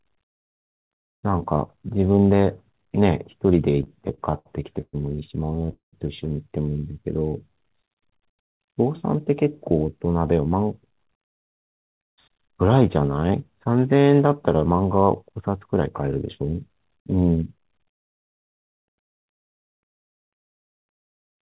なんか自分でね、一人で行って買ってきてもいいし、まあ親と一緒に行ってもいいんだけど、小3って結構大人だよ。漫画、ぐらいじゃない ?3000 円だったら漫画5冊くらい買えるでしょうん、う